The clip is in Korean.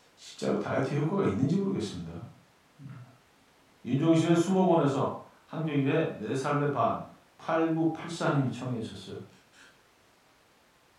진짜로 다이어트 효과가 있는지 모르겠습니다. 음. 윤종신의 수목원에서 항경일의내 삶의 반 8984님이 청해 주셨어요.